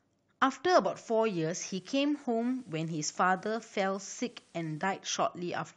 after about four years he came home when his father fell sick and died shortly